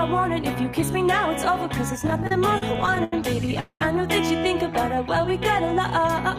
won't And if you kiss me now it's over Cause there's nothing more I want And baby I know that you think about it Well we got a lot uh, uh,